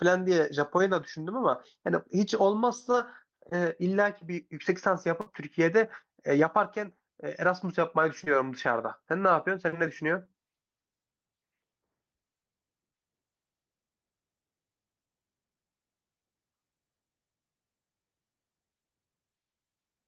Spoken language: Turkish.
falan diye Japonya'da düşündüm ama yani hiç olmazsa e, illa ki bir yüksek lisans yapıp Türkiye'de e, yaparken e, Erasmus yapmayı düşünüyorum dışarıda. Sen ne yapıyorsun? Sen ne düşünüyorsun?